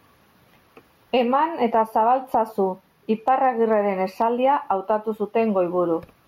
Eman eta zabal ezazu, Iparragirreren esaldia, hautatu zuten goiburu.